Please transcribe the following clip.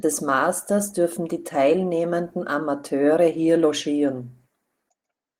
des Masters dürfen die teilnehmenden Amateure hier logieren.